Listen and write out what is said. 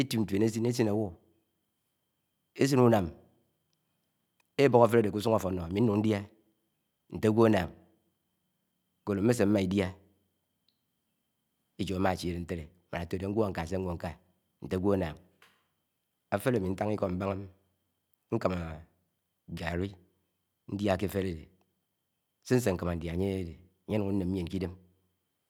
etim ntuen esin, esin áwú, esin unam-ebok. afele ade ke usun áfono̱, ami nun dia. nte agwo̱ annang, nsadehe m̱m̱ese. mma idia ké ejo áma achele ntele mmon. átọde ngẃo nká sé ngẃo nká, ntẹ agwọ. annang. afele ámi ntahá iko mbahami ṇkámá ṉkáli ṇdiá aṇye ádẹdẹ